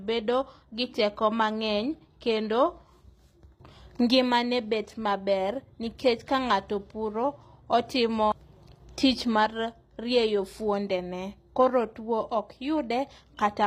bedo gi teko mangény kendo ngimane bet maber. Nikech ka ngáto puro otimo tich mar rieyo fuondene. Koro two ok yudo kata